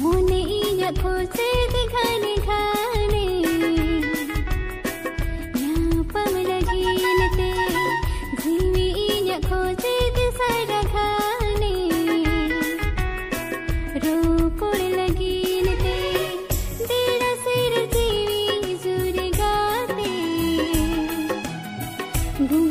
mone inya khoje dikhane